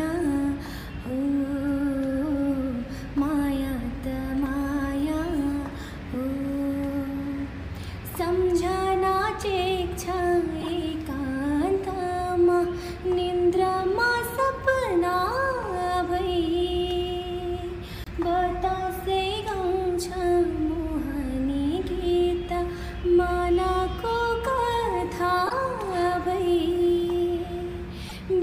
हो माया त माया हो सम्झना चेक छ एकान्तमा निन्द्रमा कल्पना भई बतासे गाउँछ मुहानी गीत मालाको कथा भई